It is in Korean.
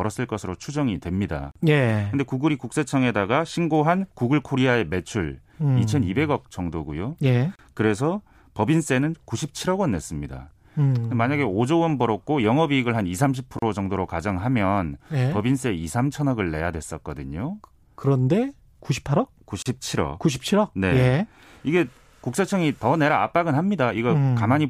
벌었을 것으로 추정이 됩니다. 예. 근데 구글이 국세청에다가 신고한 구글 코리아의 매출 음. 2,200억 정도고요. 예. 그래서 법인세는 97억 원 냈습니다. 음. 만약에 5조 원 벌었고 영업이익을 한 2, 30% 정도로 가정하면 예. 법인세 2, 3천억을 내야 됐었거든요. 그런데 98억? 97억. 97억? 네. 예. 이게 국세청이 더 내라 압박은 합니다. 이거 음. 가만히